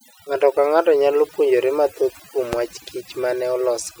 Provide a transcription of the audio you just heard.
Ng'ato ka ng'ato nyalo puonjore mathoth kuom wach kich ma ne olosgo.